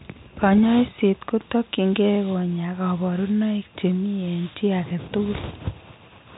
kanyoiseet kotokyinkee konyaa kaborunoik chemii eng' chitoagetugul